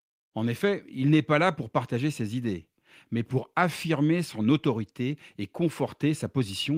En effet, il n'est pas là pour partager ses idées, mais pour affirmer son autorité et conforter sa position